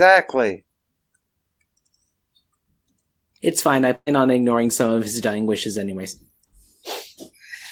Exactly. It's fine. I plan on ignoring some of his dying wishes, anyways.